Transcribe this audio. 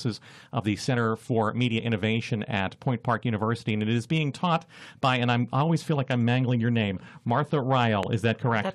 of the Center for Media Innovation at Point Park University, and it is being taught by, and I'm, i always feel like I'm mangling your name, Martha Rial. Is that correct?